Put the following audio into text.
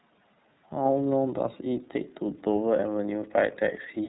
How Long Does IT Take to Dover Avenue By Taxi